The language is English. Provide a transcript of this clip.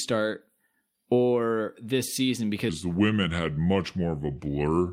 Restart or this season because the women had much more of a blur than